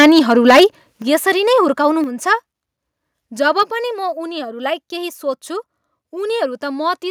नानीहरूलाई यसरी नै हुर्काउनुहुन्छ? जब पनि म उनीहरूलाई केही सोध्छु उनीहरू त मतिर